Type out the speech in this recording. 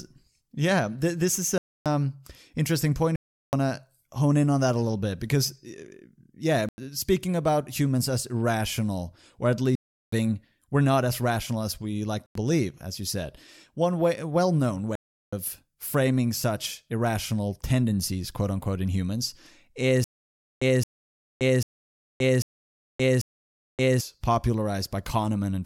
yeah, th- this is um, interesting point want to hone in on that a little bit because yeah, speaking about humans as irrational or at least having we're not as rational as we like believe, as you said. One way, well known way of framing such irrational tendencies, quote unquote, in humans is was popularized by Kahneman and